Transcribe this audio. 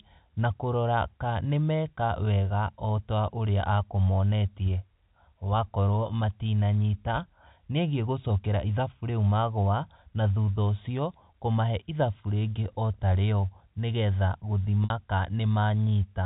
na kũrora ka nĩmeka wega ota ũrĩa akũmonetie. Wakorwo matinanyita nĩegiĩ gũcokera ithabu rĩũ magũa, na thutha ũcio kũmahe ithabũ rĩngĩ otarĩo nĩ getha gũthima ka nĩ manyita.